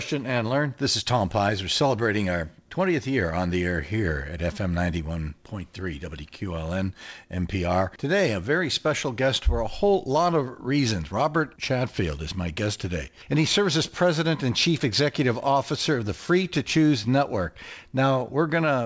Question and Learn. This is Tom Pysz. We're celebrating our 20th year on the air here at FM 91.3 WQLN NPR. Today, a very special guest for a whole lot of reasons. Robert Chatfield is my guest today, and he serves as president and chief executive officer of the Free to Choose Network. Now, we're going to